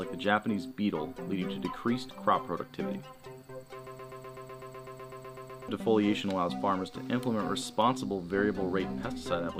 like the Japanese beetle, leading to decreased crop productivity. defoliation allows farmers to implement responsible variable rate pesticide